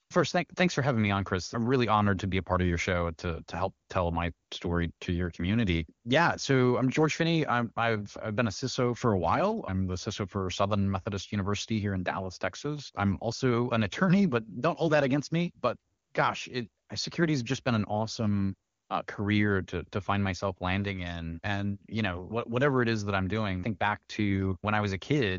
First, th- thanks for having me on, Chris. I'm really honored to be a part of your show to to help tell my story to your community. Yeah, so I'm George Finney. i have I've been a CISO for a while. I'm the CISO for Southern Methodist University here in Dallas, Texas. I'm also an attorney, but don't hold that against me. But gosh, it, security's just been an awesome uh, career to, to find myself landing in. And, you know, wh- whatever it is that I'm doing, think back to when I was a kid,